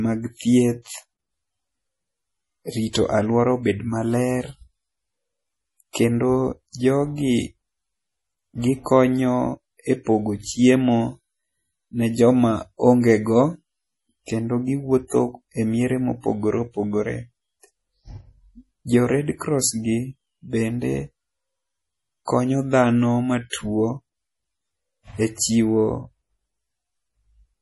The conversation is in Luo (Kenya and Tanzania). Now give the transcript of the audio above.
mag thieth, rito aluora obed ma ler. Kendo jogi gi konyo e pogo chiemo ne jo ma onge go. Kendo gi wuotho e miere ma opogore opogore. Jo redcross gi bende be konyo dhano ma tuo e chiwo